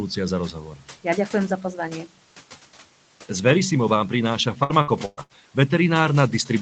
Lucia, za rozhovor. Ja ďakujem za pozvanie. Z Verisimo vám prináša Farmakopola, veterinárna distribučná